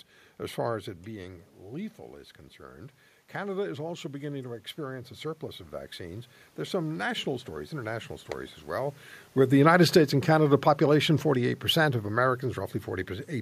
as far as it being lethal is concerned? Canada is also beginning to experience a surplus of vaccines. There's some national stories, international stories as well, where the United States and Canada population, 48% of Americans, roughly 48%